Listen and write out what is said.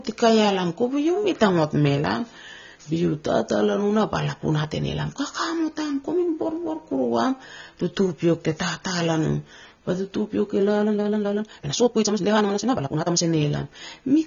ti kaia lam, kove iau mei ta ngot me lam. Be iau e tatal a no nah ba lapun e hat e ne lam", "Kakamot am komin borbor kuru am, tutupiok te tatal a no." Ba tutupiok e la lan, la lan, la lan, be na sot poij hamanas lehan hamanas e nah ba lapun e hat hamas e ne lam. "Mi